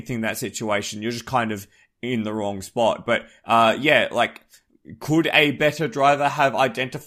anything in that situation. You're just kind of in the wrong spot. But uh, yeah, like could a better driver have identified